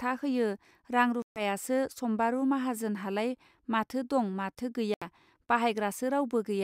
होयो रां रूपायासो सम्बारू माहाजोन हालाय माथो दं माथो गैया बाहायग्रासो रावबो गैया.